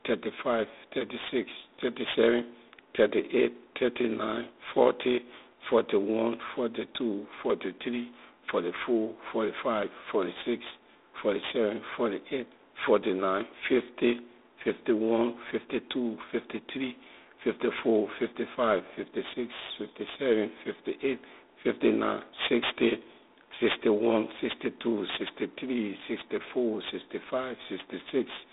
thirty-five, thirty-six, thirty-seven, thirty-eight, thirty-nine, forty, forty-one, forty-two, forty-three, forty-four, forty-five, forty-six forty-seven, forty-eight, forty-nine, fifty, fifty-one, fifty-two, fifty-three, fifty-four, fifty-five, fifty-six, fifty-seven, fifty-eight, fifty-nine, sixty, sixty-one, sixty-two, sixty-three, sixty-four, sixty-five, sixty-six,